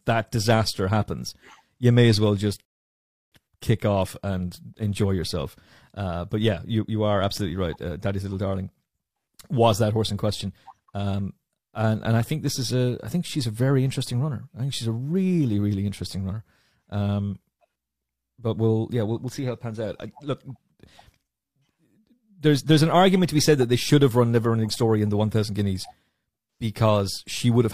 that disaster happens, you may as well just kick off and enjoy yourself. Uh, but yeah, you, you are absolutely right. Uh, Daddy's Little Darling was that horse in question. Um, and, and I think this is a, I think she's a very interesting runner. I think she's a really, really interesting runner. Um, but we'll, yeah, we'll, we'll see how it pans out. I, look, there's there's an argument to be said that they should have run Never Ending Story in the 1,000 Guineas because she would have